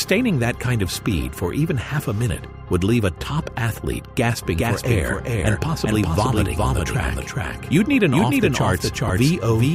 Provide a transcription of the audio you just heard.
sustaining that kind of speed for even half a minute would leave a top athlete gasping for air and possibly vomiting on the track you'd need an off-the-charts VO2